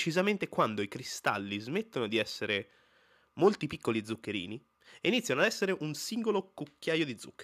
precisamente quando i cristalli smettono di essere molti piccoli zuccherini e iniziano ad essere un singolo cucchiaio di zucchero.